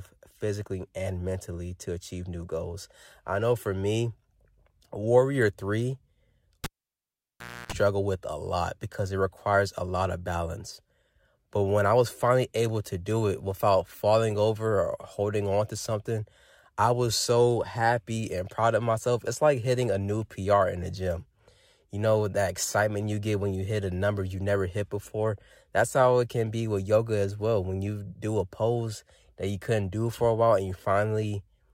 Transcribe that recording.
physically and mentally to achieve new goals. I know for me, Warrior 3 struggle with a lot because it requires a lot of balance. But when I was finally able to do it without falling over or holding on to something, I was so happy and proud of myself. It's like hitting a new PR in the gym. You know, that excitement you get when you hit a number you never hit before. That's how it can be with yoga as well. When you do a pose that you couldn't do for a while and you finally